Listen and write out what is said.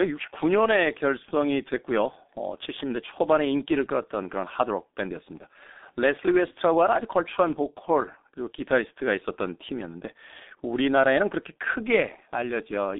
1969년에 결성이 됐고요. 어, 70년대 초반에 인기를 끌었던 그런 하드록 밴드였습니다. 레슬리 웨스트라고 하는 아주 걸출한 보컬 그리고 기타리스트가 있었던 팀이었는데 우리나라에는 그렇게 크게 알려져